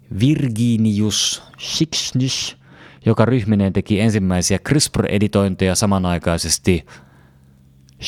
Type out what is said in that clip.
Virginius Siksnish, joka ryhmineen teki ensimmäisiä CRISPR-editointeja samanaikaisesti –